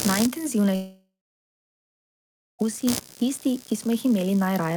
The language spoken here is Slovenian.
Najintenzivnejše okusi, tisti, ki smo jih imeli najraje